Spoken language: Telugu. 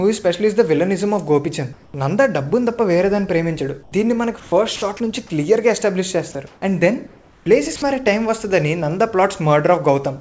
movie special is the villainism of Gopichand Nanda డబ్బును తప్ప వేరేదాన్ని ప్రేమించాడు దీన్ని మనకు ఫస్ట్ షాట్ నుంచి క్లియర్గా ఎస్టాబ్లిష్ చేస్తారు అండ్ దెన్ ప్లేసెస్ మారే టైం వస్తుందని Nanda plots murder of Gautam